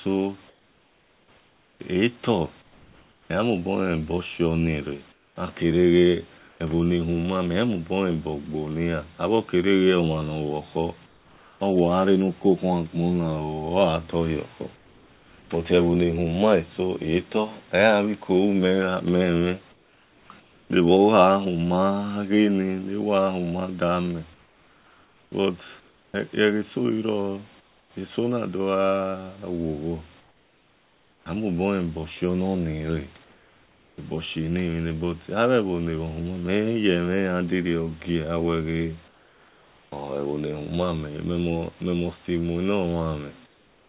eto memhan ehen ebo ghionire bhor, abho kere omhan no kho ogha rukukhua gbo buti eno khu elabhi kolu men ze gha huma damen buti egeso, ena to do ghe waho, mhen mobolen eboshionire but ebhe obho ne human mimobo yemhe yhan gie me musti mae no mhan